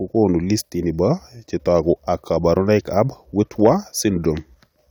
kokoonu listini bo chetogu ak kaborunoik ab Wittwer syndrome